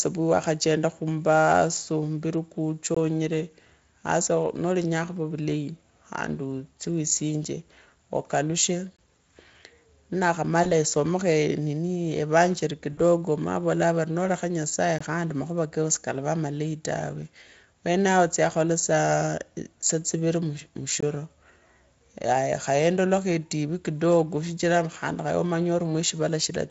subui wakhachanda khumbaase mmbiri kachonyire, hasa nolenyua khuva vulei, khandi otsye wisinje okalashee makhamala esomekho enini evanjeri kidogo, omanye vaudaa vari nolakha nyasaye makhuva kaka sikalava malei tawe wenaatsya khola saa saa tsiviri mushiro, haya khaye endolokho etivi kidogo shichira khandi khaya omanye mweshivala shila